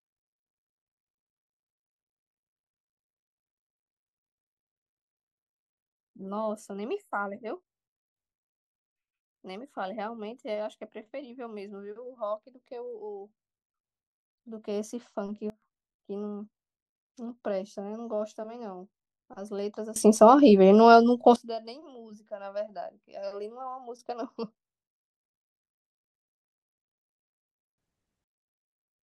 Nossa, nem me fale, viu? Nem me fale. Realmente, eu acho que é preferível mesmo, viu? O rock do que o, o- do que esse funk que não, Não presta, né? Eu não gosto também, não. As letras, assim, são horríveis. Não, é, eu não considero nem música, na verdade. que Ali não é uma música, não.